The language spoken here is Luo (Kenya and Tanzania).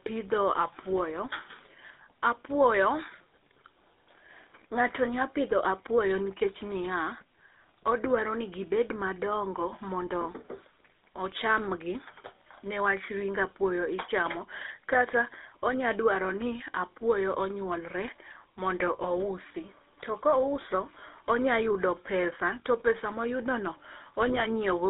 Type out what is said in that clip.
opidho apuoyo apuoyo. Ng'ato nya pidho apuoyo nikech niya odwaro ni gibed madongo mondo ocham gi newach ring apuoyo ichamo kata, onya dwaro ni apuoyo onyuolre mondo ousi. To kouso onya yudo pesa to pesa moyudo no onya nyiewo go